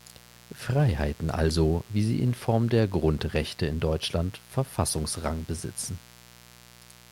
Freiheiten also, wie sie in Form der Grundrechte in Deutschland Verfassungsrang besitzen.